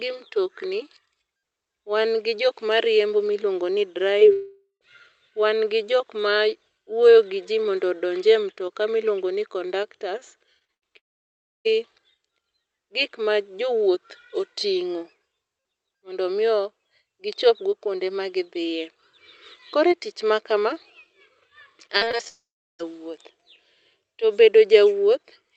gi mtokni, wan gi jok mariembo miluongo ni drivers ,wan gi jok mawuoyo giji mondo odonj e mutoka miluongo ni kondaktas gik ma jowuoth oting'o mondo mio gichopgo kuonde magi dhiye. Koro e tich makama, an jawuoth to bedo jawuoth,